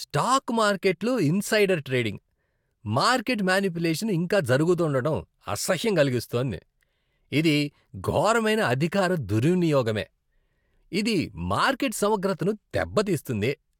Stock మార్కెట్లో insider trading, market manipulation ఇంకా జరుగుతుండడం అసహ్యం కలిగిస్తోంది. ఇది ఘోరమైన అధికార దుర్వినియోగమే, ఇది మార్కెట్ సమగ్రతను దెబ్బతీస్తుంది.